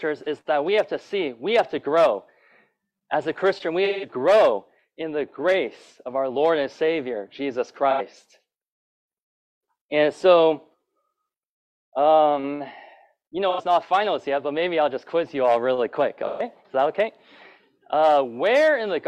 sisters, is that we have to see, we have to grow. As a Christian, we grow in the grace of our Lord and Savior, Jesus Christ. And so um, you know, it's not finals yet, but maybe I'll just quiz you all really quick, okay? Is that okay? Uh, where in the